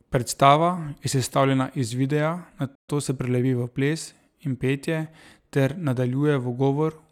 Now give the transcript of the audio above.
Predstava je sestavljena iz videa, nato se prelevi v ples in petje ter nadaljuje v govor